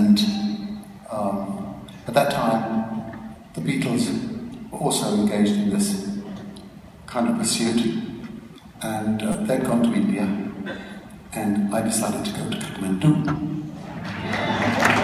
And um, at that time, the Beatles were also engaged in this kind of pursuit, and uh, they'd gone to India, and I decided to go to Kathmandu.